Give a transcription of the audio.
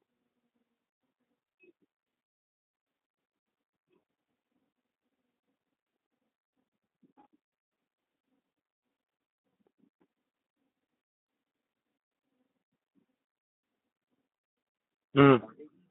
امم